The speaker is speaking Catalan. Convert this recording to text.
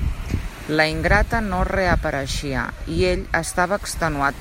La ingrata no reapareixia, i ell estava extenuat